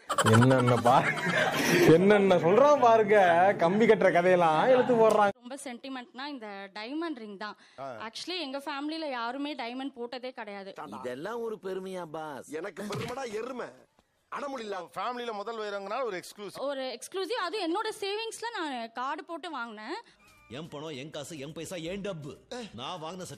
என்னென்ன பாரு என்னென்ன சொல்றான் பாருங்க கம்பி கட்டுற கதையெல்லாம் எழுத்து போடுறாங்க ரொம்ப சென்டிமெண்ட்னா இந்த டைமண்ட் ரிங் தான் ஆக்சுவலி எங்க ஃபேமிலில யாருமே டைமண்ட் போட்டதே கிடையாது இதெல்லாம் ஒரு பெருமையா பாஸ் எனக்கு பெருமைடா எருமை அடமுடியல ஃபேமிலியில் முதல் வைரங்கனால ஒரு எக்ஸ்க்ளூசிவ் ஒரு எக்ஸ்க்ளூசிவ் அது என்னோட சேவிங்ஸ்ல நான் கார்டு போட்டு வாங்கினேன் என் பணம் என் காசு என் பைசா என் டப்பு நான் வாங்கின